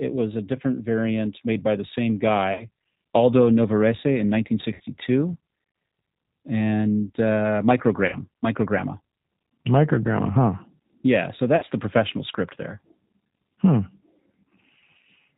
it was a different variant made by the same guy, Aldo Novarese, in 1962, and uh, Microgram, Microgramma. Microgramma, huh? Yeah, so that's the professional script there. Hmm.